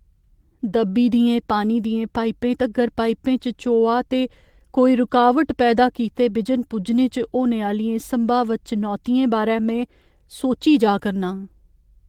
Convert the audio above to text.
दब्बी दियें पानी दियें पाइपें तगर पाइपें च चोआ ते कोई रुकावट पैदा कीते बिजन पुज्जने च होने आह्लियें संभावत चनौतियें बारै में सोची जा करनां।